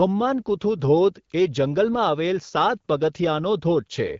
થોમ્માનકુથુ ધોધ એ જંગલમાં આવેલ સાત પગથિયાંનો ધોધ છે.